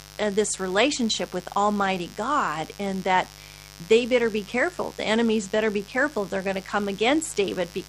uh, this relationship with Almighty God and that they better be careful. The enemies better be careful. They're going to come against David